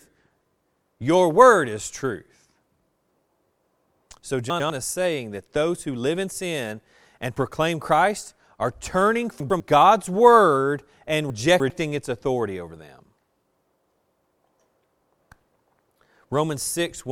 Your word is truth. So, John is saying that those who live in sin and proclaim Christ are turning from God's word and rejecting its authority over them. Romans 6,